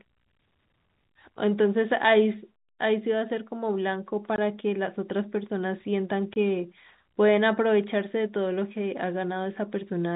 O Entonces ahí, s- ahí sí va a ser como blanco para que las otras personas sientan que pueden aprovecharse de todo lo que ha ganado esa persona,